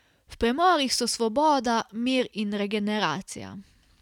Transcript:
V premorih so svoboda, mir in regeneracija.